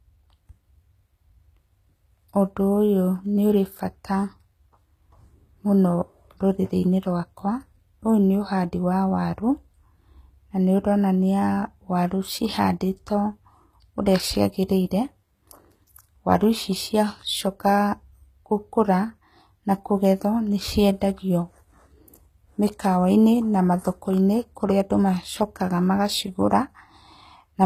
Ũndũ ũyũ nĩ ũrĩ bata mũno rũrĩrĩ-inĩ rwakwa. Ũyũ nĩ ũhandi wa waru na nĩũronania waru cihandĩtwo ũrĩa ciagĩrĩire, waru ici ciacoka gũkũra na kũgethwo, nĩciendagio mĩkawa-inĩ na mathoko-inĩ kũrĩa andũ macokaga magacigũra na